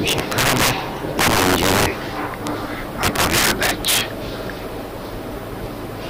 się kawy i będziemy opowiadać.